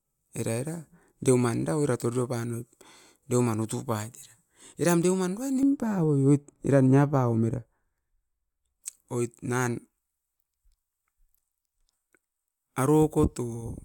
Eram deuman nim pava, oit nan ororiot oinda, arokot o,